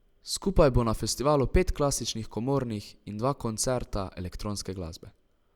Skupaj bo na festivalu pet klasičnih komornih in dva koncerta elektronske glasbe.